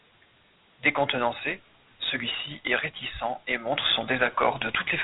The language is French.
Décontenancé, celui-ci est réticent et montre son désaccord de toutes les